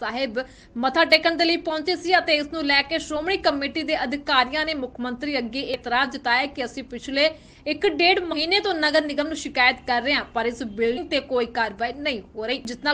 ਸਾਹਿਬ ਮੱਥਾ ਟੇਕਣ ਦੇ ਲਈ ਪਹੁੰਚੇ ਸੀ ਅਤੇ ਇਸ ਨੂੰ ਲੈ ਕੇ ਸ਼੍ਰੋਮਣੀ ਕਮੇਟੀ ਦੇ ਅਧਿਕਾਰੀਆਂ ਵਾਸੀਆਂ ਨੇ ਮੁੱਖ ਮੰਤਰੀ ਅੱਗੇ ਇਹ ਇਤਰਾਜ਼ ਜਤਾਇਆ ਕਿ ਅਸੀਂ ਪਿਛਲੇ 1.5 ਮਹੀਨੇ ਤੋਂ ਨਗਰ ਨਿਗਮ ਨੂੰ ਸ਼ਿਕਾਇਤ ਕਰ ਰਹੇ ਹਾਂ ਪਰ ਇਸ ਬਿਲਡਿੰਗ ਤੇ ਕੋਈ ਕਾਰਵਾਈ ਨਹੀਂ ਹੋ ਰਹੀ ਜਿਸ ਨਾਲ